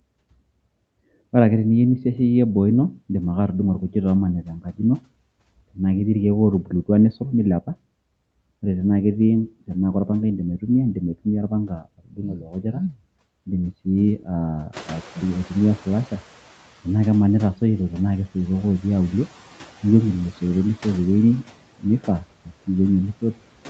ore ake teniyieu nisiashayie boo ino, idim ake atudung'o irkujit loomanita enkaji ino tenaa ketii irkeek ootubulutua nisul milepa.or tena ketii korpanga idim aitumia, idim aitumia orpanga adung' ilo kujita, idim sii atudung'o aitumia slasher ,tenaa kemanita isoito, tenaa kesoitok otii auoluo, niwuang'ie lelo soito nisot te wueji nifaa ashu iwuang'ie nisot